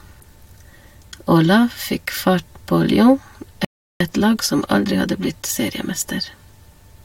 Aulas fikk fart på Lyon, et lag som aldri hadde blitt seriemester.